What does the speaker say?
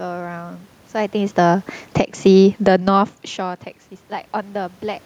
around so I think its the taxi the North Shore taxi like on the black